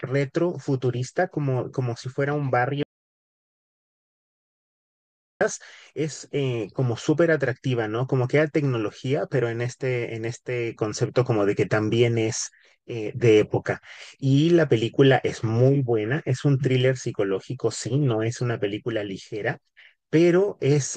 retro futurista, como, como si fuera un barrio sesentas, es eh, como súper atractiva, ¿no? Como que era tecnología, pero en este, en este concepto como de que también es... eh, de época. Y la película es muy buena, es un thriller psicológico, sí, no es una película ligera, pero es,